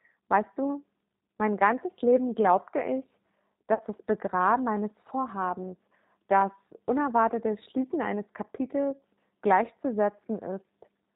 Weißt du, mein ganzes Leben glaubte ich, dass das Begraben eines Vorhabens, das unerwartete Schließen eines Kapitels gleichzusetzen ist